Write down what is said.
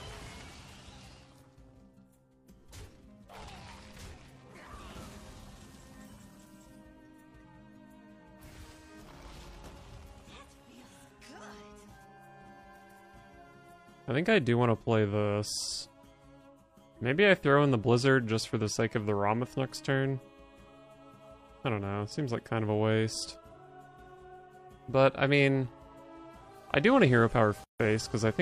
I think I do want to play this. Maybe I throw in the Blizzard just for the sake of the Rommath next turn. I don't know, seems like kind of a waste. But, I mean, I do want to Hero Power Face, because I think